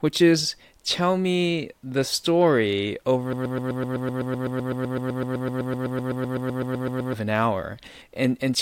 which is tell me the story over of an hour and, and